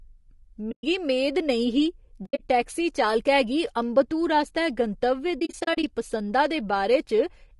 मिगी मेद नेईं ही जे टैक्सी चालकै गी अम्बत्तूर आस्तै गंतव्य दी साढ़ी पसंदा दे बारे च